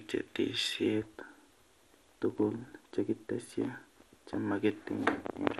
chetesyi tuguk chekitesyi chemagatin eng